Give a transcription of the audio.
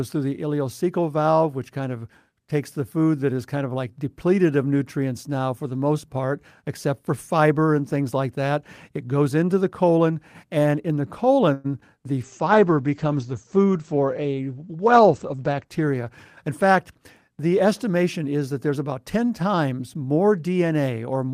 through the ileocecal valve, which kind of takes the food that is kind of like depleted of nutrients now for the most part, except for fiber and things like that. It goes into the colon, and in the colon, the fiber becomes the food for a wealth of bacteria. In fact, the estimation is that there's about 10 times more DNA or